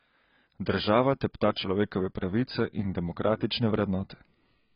Država tepta človekove pravice in demokratične vrednote.